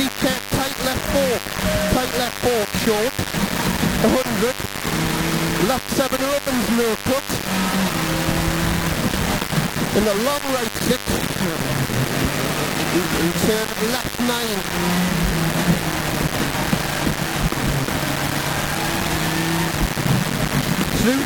care tight left 4 tight left 4 short 100 Left seven opens, no cut. In the long right six. And turn left nine. Through